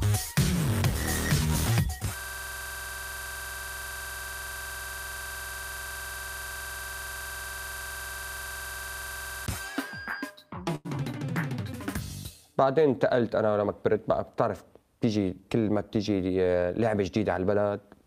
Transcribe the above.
بعدين انتقلت انا لما كبرت بقى بتعرف بتيجي كل ما بتيجي آه، لعبه جديده على البلد